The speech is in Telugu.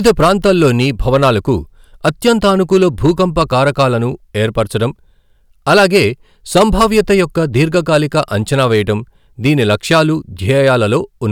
ప్రాంతాల్లోని భవనాలకు అత్యంతానుకూల భూకంప కారకాలను ఏర్పరచడం, అలాగే సంభావ్యత యొక్క దీర్ఘకాలిక అంచనా వేయడం దీని లక్ష్యాలూ ధ్యేయాలలో